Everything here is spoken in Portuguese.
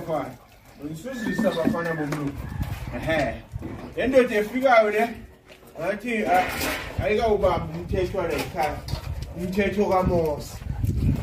bafa nisuzisa bafana bomlungu ehe endoda efikayo le ngathi ayikawubamba umthetho wala ekhaya umthetho kamosa